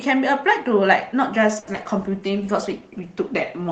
can be applied to like not just like computing because we we took that